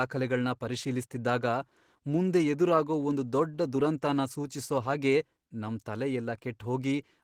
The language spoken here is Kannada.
ದಾಖಲೆಗಳ್ನ ಪರಿಶೀಲಿಸ್ತಿದ್ದಾಗ, ಮುಂದೆ ಎದುರಾಗೋ ಒಂದ್ ದೊಡ್ಡ್ ದುರಂತನ ಸೂಚ್ಸೋ ಹಾಗೆ ನಮ್ ತಲೆಯೆಲ್ಲ ಕೆಟ್ಹೋಗಿ,